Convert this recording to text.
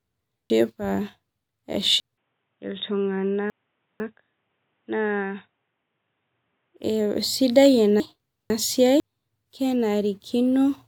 eshipa iltung'anak naa sidai enasiai, kenarikino